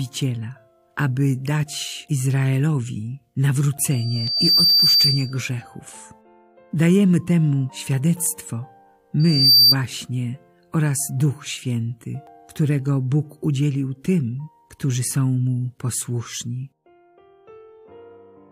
zbawiciela aby dać Izraelowi nawrócenie i odpuszczenie grzechów. Dajemy temu świadectwo my właśnie oraz Duch Święty, którego Bóg udzielił tym, którzy są Mu posłuszni.